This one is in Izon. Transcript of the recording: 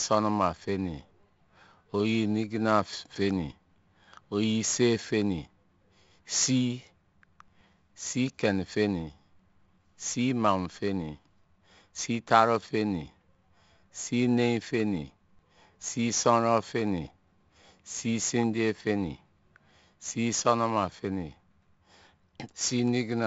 sonoma-feni, oyi nigine-feni, sii, sii keni-feni, sii maamọ-feni. Sii taaro-feni, sii nein-feni, sii sonron-feni, sii sindiye-feni, sii sonoma-feni, sii